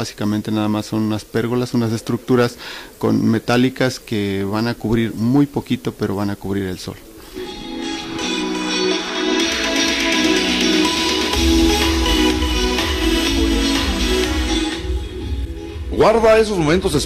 básicamente nada más son unas pérgolas, unas estructuras con metálicas que van a cubrir muy poquito, pero van a cubrir el sol. Guarda esos momentos